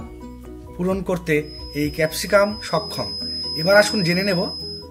পূরণ করতে এই ক্যাপসিকাম সক্ষম এবার আসুন জেনে নেব